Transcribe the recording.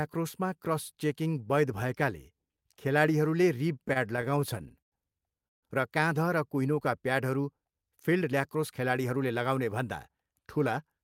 ल्याक्रोसमा cross checking वैध भएकाले, खेलाडीहरूले रिब प्याड लगाउँछन्, र काँध र कुहिनोका प्याडहरू फिल्ड ल्याक्रोस खेलाडीहरूले लगाउनेभन्दा ठुला